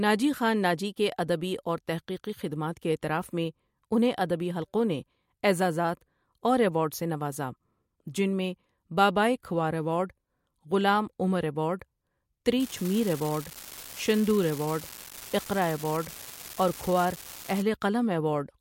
ناجی خان ناجی کے ادبی اور تخقیقی خدمات کے اعتراف میں انہیں ادبی حلقوں نے اغزازات اور ایوارڈ سے نوزا جن میں باباۓ Khowar award, Ghulam Umar award, Tirich Mir award ,Shandur award, Iqra award, اور کھوار اہل قلم ایوارڈ